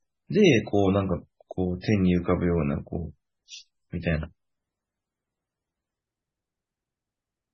で、こうなんか、こう天に浮かぶような、こう、みたいな。